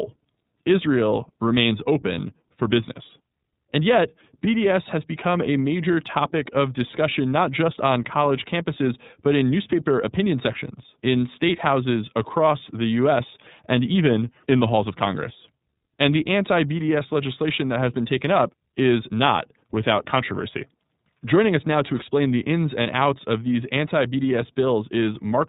Israel remains open for business. And yet, BDS has become a major topic of discussion not just on college campuses, but in newspaper opinion sections, in state houses across the US, and even in the halls of Congress. And the anti BDS legislation that has been taken up is not without controversy. Joining us now to explain the ins and outs of these anti BDS bills is Mark